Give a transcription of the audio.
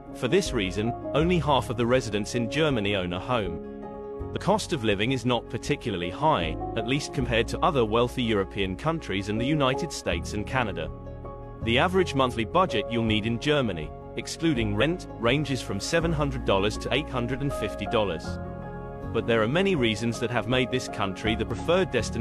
For this reason, only half of the residents in Germany own a home. The cost of living is not particularly high, at least compared to other wealthy European countries and the United States and Canada. The average monthly budget you'll need in Germany excluding rent, ranges from $700 to $850. But there are many reasons that have made this country the preferred